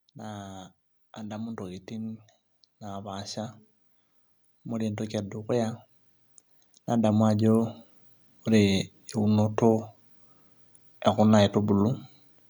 na nadamu ntokitin napaasha amu ore entoki edukuya nadamu ajo ore eunoto okuna aitubulu